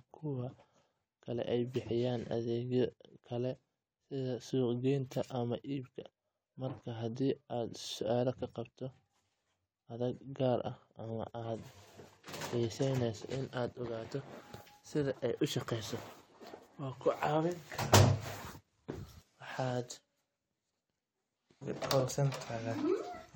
kuwo kale ay bixiyaan adeegyo kale sida suuqgeynta ama iibka. Markaa, haddii aad su'aalo ka qabto adeeg gaar ah, ama aad xiiseyneyso inaad ogaato sida ay u shaqeyso, waan ku caawin karaa. Ma waxaad call center-ka